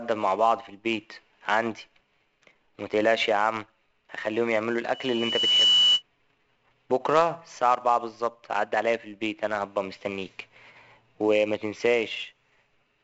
مع بعض في البيت عندي ومتقلقش ياعم هخليهم يعملوا الأكل اللي أنت بتحبه بكرة الساعة أربعة بالظبط عدي عليا في البيت أنا هبقى مستنيك ومتنساش